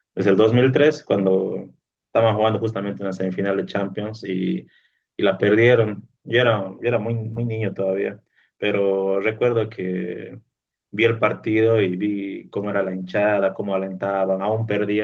Desde el 2003, cuando estaban jugando justamente una semifinal de Champions y, y la perdieron. Yo era, yo era muy, muy niño todavía, pero recuerdo que vi el partido y vi cómo era la hinchada, cómo alentaban, aún perdiendo,